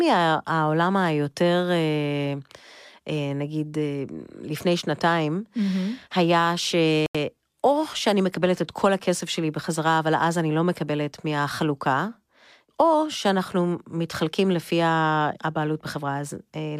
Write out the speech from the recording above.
מהעולם היותר... אה, אה, נגיד אה, לפני שנתיים, mm-hmm. היה שאו שאני מקבלת את כל הכסף שלי בחזרה, אבל אז אני לא מקבלת מהחלוקה, או שאנחנו מתחלקים לפי הבעלות בחברה. אז אה,